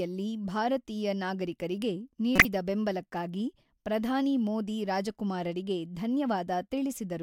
ಭಾರತೀಯ ನಾಗರಿಕರಿಗೆ ನೀಡಿದ ಬೆಂಬಲಕ್ಕಾಗಿ ಪ್ರಧಾನಿ ಮೋದಿ ರಾಜಕುಮಾರರಿಗೆ ಧನ್ಯವಾದ ತಿಳಿಸಿದರು.